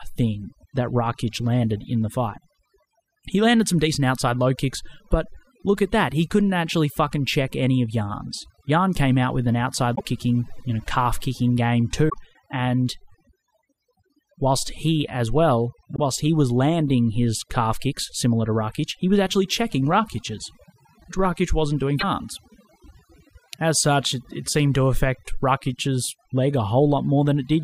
thing that Rakic landed in the fight. He landed some decent outside low kicks, but look at that. He couldn't actually fucking check any of Jan's. Jan came out with an outside kicking, you know, calf kicking game too, and whilst he as well, whilst he was landing his calf kicks similar to Rakic, he was actually checking Rakic's. Rakic wasn't doing Jan's. As such, it, it seemed to affect Rakic's leg a whole lot more than it did